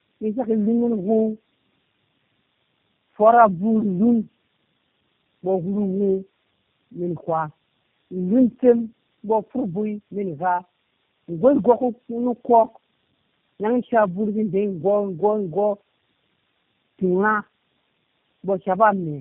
Mɛm saki rhun mɛn uwou fɔr abvur rhun mbɔ wurhu uwou mɛn wha rhun tsɛm mbɔ furh uboi mɛn gha. gɔigɔ nu kɔ nyanyi ishaa bvur zĩ idɛɛ. gɔ gɔ gɔ turhã mbɔ shapa amɛe